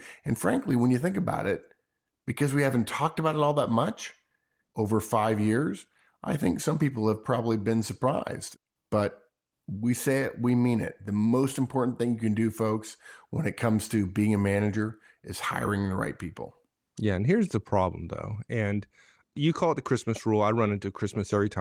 And frankly, when you think about it, because we haven't talked about it all that much over five years, I think some people have probably been surprised. But we say it, we mean it. The most important thing you can do, folks, when it comes to being a manager is hiring the right people. Yeah. And here's the problem, though. And you call it the Christmas rule. I run into Christmas every